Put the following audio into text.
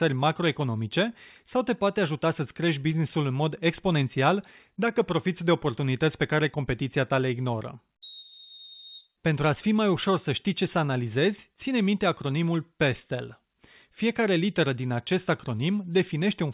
macroeconomice sau te poate ajuta să-ți crești businessul în mod exponențial dacă profiți de oportunități pe care competiția ta le ignoră. Pentru a-ți fi mai ușor să știi ce să analizezi, ține minte acronimul PESTEL. Fiecare literă din acest acronim definește un